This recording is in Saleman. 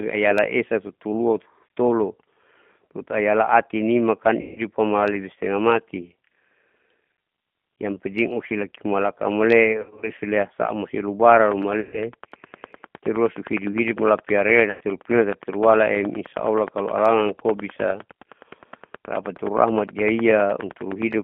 hialaesa tutulua hututolo tutu ayala atinimakan hidup amala lebih setengah mati yang penting osila kimalaka malee olisiesamusti rubarang rumalee terus usilahidup nimala ela tati rupinan rualae insyaallah kalo alangan koa bisa dapati urahmat iaia utntung